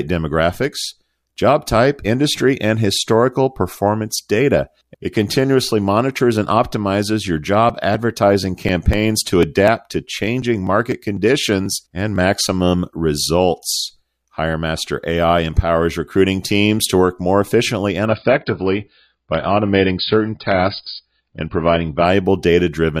demographics, job type, industry, and historical performance data. It continuously monitors and optimizes your job advertising campaigns to adapt to changing market conditions and maximum results. HireMaster AI empowers recruiting teams to work more efficiently and effectively by automating certain tasks and providing valuable data driven